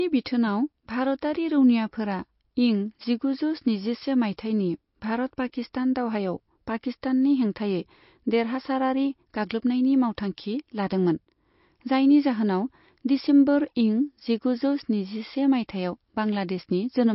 बिथोनाव, भारतारि रौनियाफोरा इं जिगुजौ स्निजिसे माइथायनि भारत पाकिस्तान दावहायाव पाकिस्ताननि हेंथायै देरहासारारि गाग्लोबनायनि मावथांखि लादोंमोन, जायनि जाहोनाव दिसेम्बर इं जिगुजौ स्निजिसे माइथायाव बांग्लादेशनि जोनोम